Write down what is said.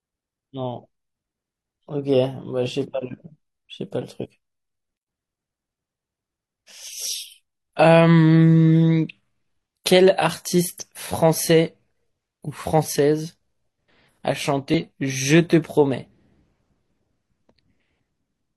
Non. Ok, bah, je sais pas le, je sais pas le truc. Euh, quel artiste français ou française a chanté Je te promets?